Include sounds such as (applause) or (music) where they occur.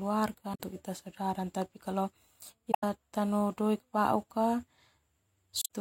keluarga untuk saudara tapi kalo ita (unintelligible) doi uka suatu